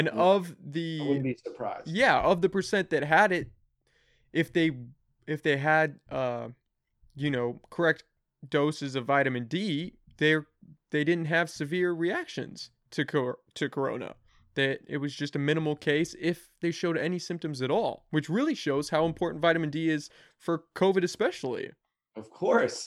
And yeah. of the I wouldn't be surprised. Yeah, of the percent that had it, if they if they had uh you know correct doses of vitamin D, they they didn't have severe reactions to cor- to corona. That it was just a minimal case if they showed any symptoms at all, which really shows how important vitamin D is for COVID, especially. Of course,